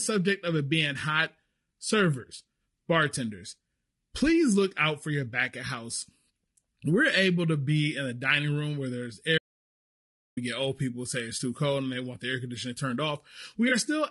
subject of it being hot, servers bartenders, please look out for your back at house. We're able to be in a dining room where there's air we get old people say it's too cold and they want the air conditioning turned off. We are still